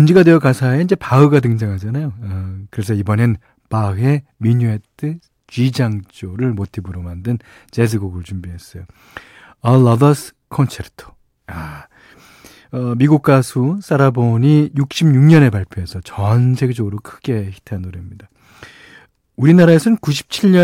먼지가 되어 가사에 이제 바흐가 등장하잖아요. 어, 그래서 이번엔 바흐의 미뉴에트 G장조를 모티브로 만든 재즈곡을 준비했어요. A Lover's Concerto. 아, 어, 미국 가수 사라본이 66년에 발표해서 전 세계적으로 크게 히트한 노래입니다. 우리나라에서는 97년에